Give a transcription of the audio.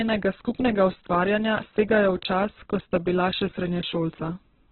vajinega skupnega ustvarjanja segajo v čas, ko sta bila še srednješolca.